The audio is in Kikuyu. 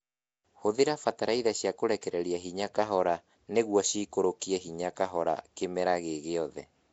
Hũthĩra bataraitha cia kũrekereria hinya kahora nĩguo ciikũrũkie hinya kahora kĩmera gĩ giothe